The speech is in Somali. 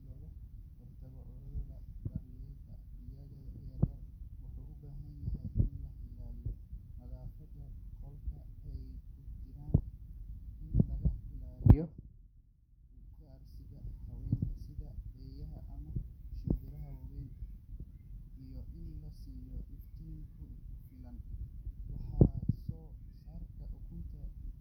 looga hortago cudurrada. Daryeelka digaaga yar yar wuxuu u baahan yahay in la ilaaliyo nadaafadda qolka ay ku jiraan, in laga ilaaliyo ugaarsiga xayawaanka sida eeyaha ama shimbiraha waaweyn, iyo in la siiyo iftiin ku filan. Wax soo saarka ukun